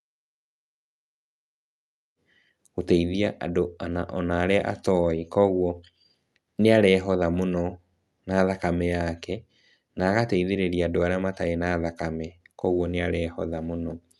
arehotha kĩngũrũe gũteithia andũ arĩa atowĩ, koguo nĩarehotha mũno na thakame yake na agateithĩrĩria andũ arĩa matarĩ na thakame, koguo nĩarehotha mũno.